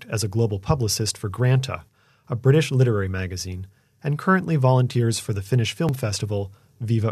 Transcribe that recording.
as a global publicist for Granta, a British literary magazine, and currently volunteers for the Finnish film festival Viva